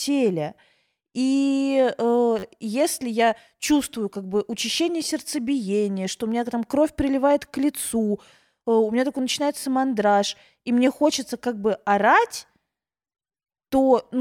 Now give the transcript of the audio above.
теле. И э, если я чувствую как бы учащение сердцебиения, что у меня там кровь приливает к лицу, э, у меня такой начинается мандраж, и мне хочется как бы орать, то,